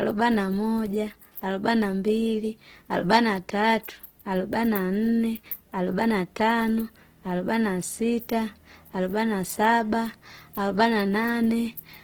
arobana moja, arobana mbili, arobana tatu, arobana nne, arobanatano, arobana sita, aroban saba, arobana nane,